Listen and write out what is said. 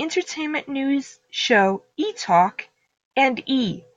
entertainment news show "etalk", and E!